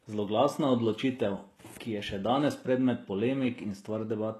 Zloglasna odločitev, ki je še danes predmet polemik in stvar debate.